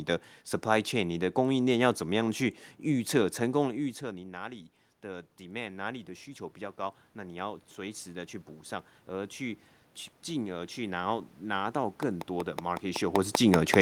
的 supply chain，你的供应链要怎么样去预测？成功的预测你哪里的 demand，哪里的需求比较高，那你要随时的去补上，而去。去，进而去，拿拿到更多的 market share，或是进而可以